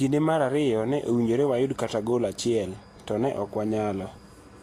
kinde mar ariyo ne owinjore wayud kata gol achiel to ne ok wanyalo.